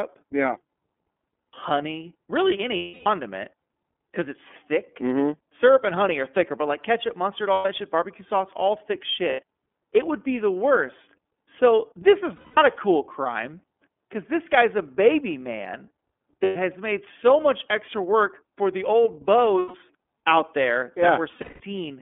Yeah honey, really any condiment because it's thick. Mm-hmm. Syrup and honey are thicker, but like ketchup, mustard, all that shit, barbecue sauce, all thick shit. It would be the worst. So this is not a cool crime because this guy's a baby man that has made so much extra work for the old bows out there yeah. that were 16